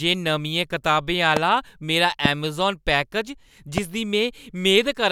जे नमियें कताबें आह्‌ला मेरा ऐमज़ान पैकेज, जिसदी में मेद करा